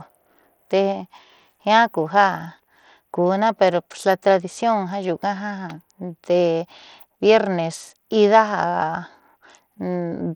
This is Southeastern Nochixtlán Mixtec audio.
tee jiaa ku jakuuna pera ja tradición nyuuka tee viernes ida ja